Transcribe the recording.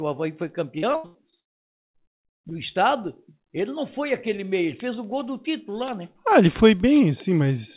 o Havaí foi campeão do estado, ele não foi aquele meia, ele fez o gol do título lá, né? Ah, ele foi bem, sim, mas na,